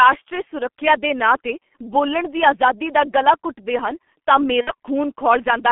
ਰਾਸ਼ਟਰੀ ਸੁਰੱਖਿਆ ਦੇ ਨਾਂ 'ਤੇ ਬੋਲਣ ਦੀ ਆਜ਼ਾਦੀ ਦਾ ਗਲਾ ਘੁੱਟਦੇ ਹਨ ਤਾਂ ਮੇਰਾ ਖ਼ੂਨ ਖੌਲ ਜਾਂਦਾ